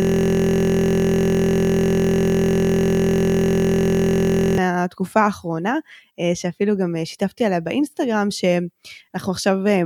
מהתקופה האחרונה, שאפילו גם שיתפתי עליה באינסטגרם, שאנחנו עכשיו